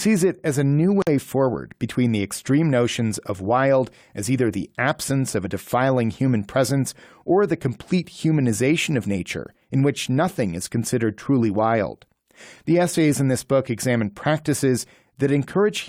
sees it as a new way forward between the extreme notions of wild as either the absence of a defiling human presence or the complete humanization of nature, in which nothing is considered truly wild. The essays in this book examine practices that encourage